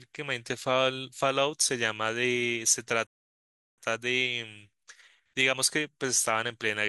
específicamente Fall- Fallout se llama de, se trata de, digamos que pues estaban en plena